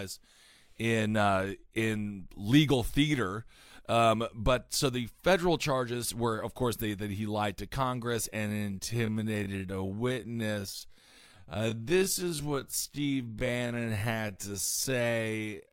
in uh, in legal theater. Um, but so the federal charges were, of course, they, that he lied to Congress and intimidated a witness. Uh, this is what Steve Bannon had to say